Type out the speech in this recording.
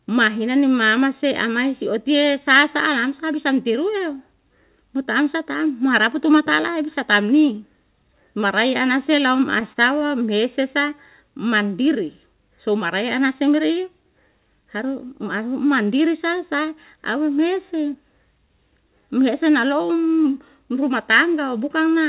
mahina ne mamase amaise utie sasa lamsa bisa teruya tamsa taam marapatu matala bisa tamni marainase law masawa besesa mandiri somarea nasamberi haru arum mandiri sa sa au mese. Mese nalom rumah tangga o bukan